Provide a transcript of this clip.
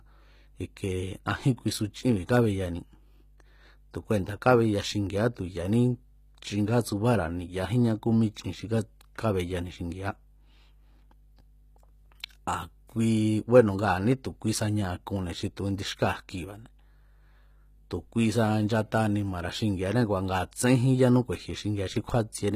ajín kuisu chíbi̱ kábeyani jon ku̱ tuenda̱ kábeya xingi̱a̱á tu̱ ya̱ní chin kátsubára̱ ni̱ yajínñá kúmí chin xi kábeyani xingi̱a̱á a̱ kui búeno̱ ngaa̱ nítu̱ kuisa ñaa̱kunne̱ xi tu̱ indi xkáa̱ jkiba̱ne̱ tu̱ kuisa nchata anima̱ra̱ xingi̱a̱né ngaa̱ tsénjín yánú ku̱e̱ji̱ xingi̱a̱a xí kjúátsjiené